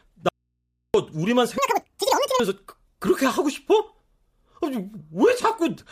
것 우리만 생략하고 지질이 없는 티 내면서 그, 렇게 하고 싶어? 아니, 왜 자꾸